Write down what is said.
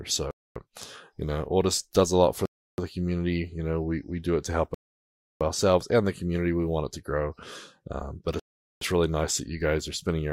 So, you know, Ortus does a lot for the community. You know, we, we do it to help ourselves and the community. We want it to grow. Um, but it's really nice that you guys are spending your